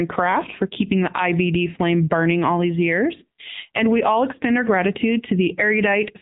Kraft for keeping the IBD flame burning all these years. And we all extend our gratitude to the erudite